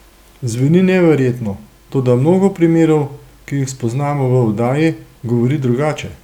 Zveni neverjetno, toda mnogo primerov, ki jih spoznamo v oddaji, govori drugače.